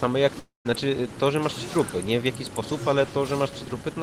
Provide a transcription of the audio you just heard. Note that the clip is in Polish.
samej akcji, znaczy to, że masz trzy trupy, nie w jaki sposób, ale to, że masz trzy trupy, to no,